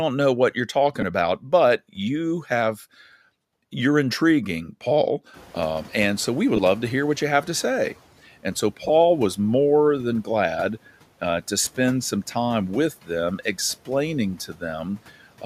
don't know what you're talking about, but you have, you're intriguing, Paul. Um, and so we would love to hear what you have to say. And so Paul was more than glad uh, to spend some time with them, explaining to them